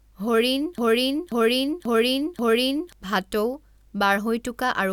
হৰিণ, ভাটৌ, বাঢ়ৈটোকা আৰু